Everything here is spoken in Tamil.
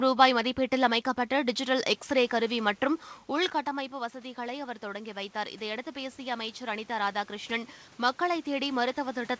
ரூபாய் மதிப்பீட்டில் அமைக்கப்பட்ட டிஜிட்டல் எக்ஸ்ரே கருவி மற்றும் உள்கட்டமைப்பு வசதிகளை அவர் தொடங்கி வைத்தார் இதையடுத்து பேசிய அமைச்சர் அனிதா ராதாகிருஷ்ணன் மக்களை தேடி மருத்துவ திட்டத்தை